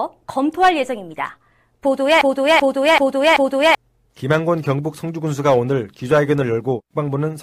검토할 예정입니다. 보도에 김한곤 경북 성주군수가 오늘 기자회견을 열고 국방부는